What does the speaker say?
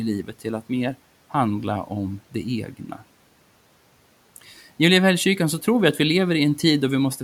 livet till att mer handla om det egna. I Olivehällskyrkan så tror vi att vi lever i en tid då vi måste